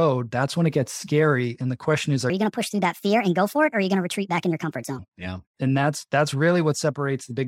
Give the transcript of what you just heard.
road, that's when it gets scary. And the question is, are you going to push through that fear and go for it? Or are you going to retreat back in your comfort zone? Yeah. And that's, that's really what separates the big